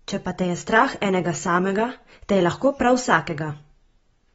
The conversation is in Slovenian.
Če pa te je strah enega samega, te je lahko prav vsakega.